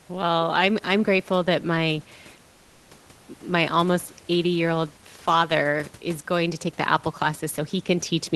Well, I'm I'm grateful that my my almost 80 year old father is going to take the Apple classes so he can teach